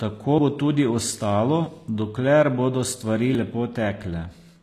Tako bo tudi ostalo, dokler bodo stvari lepo tekle.